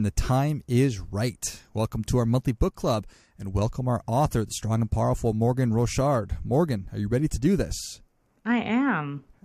and the time is right. Welcome to our monthly book club, and welcome our author, the strong and powerful Morgan Rochard. Morgan, are you ready to do this? I am.